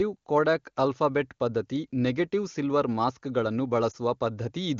ಕೊಡಕ್ ಆಲ್ಫಬೆಟ್ ಪದ್ಧತಿ negative silver mask ಗಳನ್ನು ಬಳಸುವ ಪದ್ಧತಿ